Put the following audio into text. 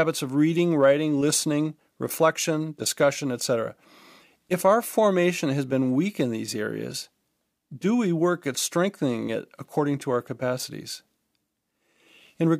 habits of reading, writing, listening, reflection, discussion, etc. If our formation has been weak in these areas, do we work at strengthening it according to our capacities? In